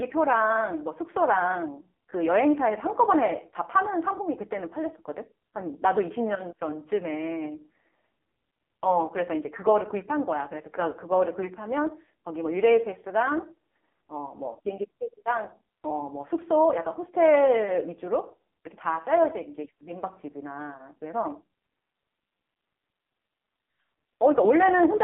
표랑, 뭐, 숙소랑, 그 여행사에서 한꺼번에 다 파는 상품이 그때는 팔렸었거든? 한, 나도 20년 전쯤에. 어, 그래서 이제 그거를 구입한 거야. 그래서 그, 그거를 구입하면, 거기 뭐, 유레일 패스랑, 어, 뭐, 비행기 티켓이랑, 어, 뭐, 숙소, 약간 호스텔 위주로, 이렇게 다 짜여진 게 있어. 민박집이나. 그래서, 어, 그러니까 원래는 혼자